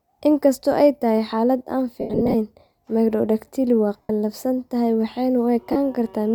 Inkasta oo ay tahay xaalad aan fiicneyn, macrodactyly waa qallafsan tahay waxayna u ekaan kartaa